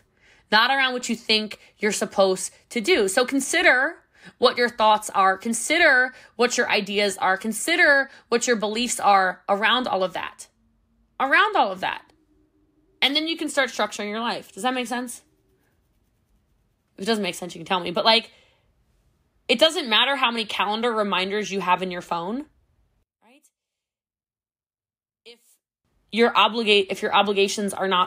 not around what you think you're supposed to do. So consider what your thoughts are, consider what your ideas are, consider what your beliefs are around all of that. Around all of that. And then you can start structuring your life. Does that make sense? If it doesn't make sense, you can tell me. But like, it doesn't matter how many calendar reminders you have in your phone, right? If your obligate if your obligations are not